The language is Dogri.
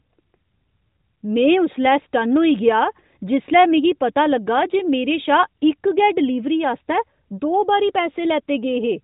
में उसलै सटन्न होई गेआ जिसलै मिगी पता लग्गा जे मेरे शा इक गै डलीवरी आस्तै दो बारी पैसे लैते गे हे!